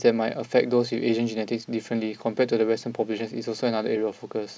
that might affect those with Asian genetics differently compared to western populations is also another area of focus